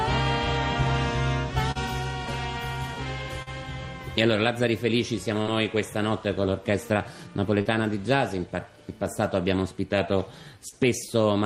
E allora Lazzari Felici siamo noi questa notte con l'orchestra napoletana di jazz, in, par- in passato abbiamo ospitato spesso